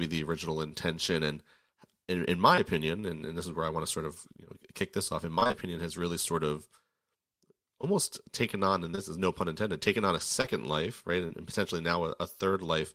the original intention and in, in my opinion and, and, this is where i want to sort of you know, kick this off in my opinion has really sort of almost taken on, and this is no pun intended, taken on a second life, right, and, potentially now a, a, third life,